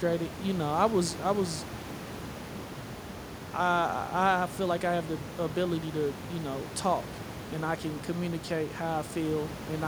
yeah. you know i was i was i i feel like i have the ability to you know talk and i can communicate how i feel and